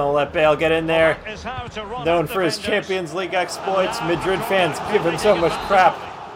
don't let Bale get in there. Known for his Champions League exploits, Madrid fans give him so much crap,